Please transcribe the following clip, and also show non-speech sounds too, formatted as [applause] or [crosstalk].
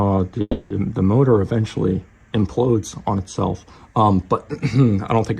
uh, the, the, motor eventually implodes on itself. Um, but [clears throat] I don't think